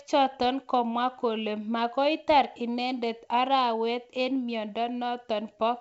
chotok komwa kole makoitar inendet arawet eng miondo notok po